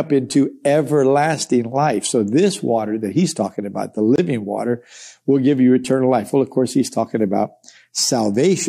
up into everlasting life. So this water that he's talking about, the living water, will give you eternal life. Well, of course, he's talking about salvation,